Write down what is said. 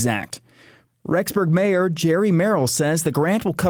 exact. Rexburg Mayor Jerry Merrill says the grant will cover